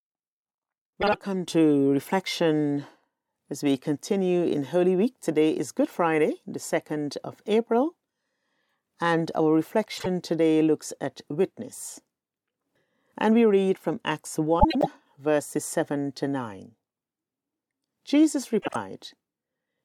Welcome to Reflection as we continue in Holy Week. Today is Good Friday, the 2nd of April, and our reflection today looks at witness. And we read from Acts 1, verses 7 to 9. Jesus replied,